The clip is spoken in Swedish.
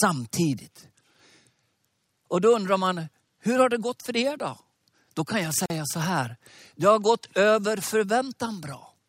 samtidigt. Och då undrar man, hur har det gått för er då? Då kan jag säga så här, det har gått över förväntan bra